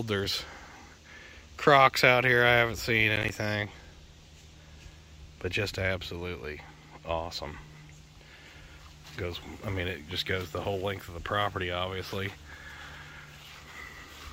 there's crocs out here. I haven't seen anything. But just absolutely awesome. Goes, I mean, it just goes the whole length of the property, obviously.